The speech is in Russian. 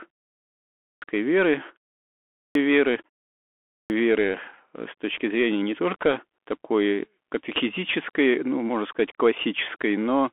христианской веры, о веры, о веры э, с точки зрения не только такой катехизической, ну, можно сказать, классической, но